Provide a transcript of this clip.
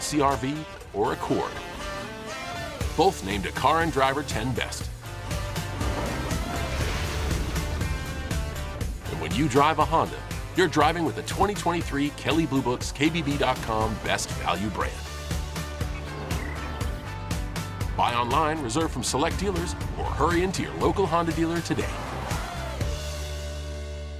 CRV or Accord. Both named a Car and Driver 10 Best. And when you drive a Honda, you're driving with the 2023 Kelley Blue Books KBB.com Best Value brand. Buy online, reserve from select dealers, or hurry into your local Honda dealer today.